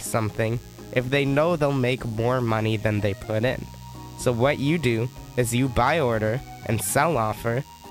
something if they know they'll make more money than they put in. So what you do is you buy order and sell offer